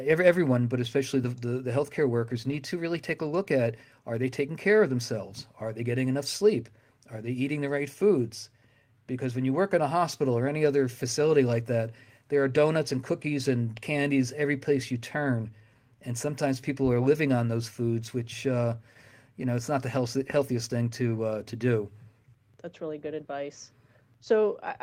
every, everyone, but especially the, the, the healthcare workers need to really take a look at are they taking care of themselves? Are they getting enough sleep? Are they eating the right foods? Because when you work in a hospital or any other facility like that, there are donuts and cookies and candies every place you turn. And sometimes people are living on those foods, which, uh, you know, it's not the health- healthiest thing to, uh, to do. That's really good advice. So I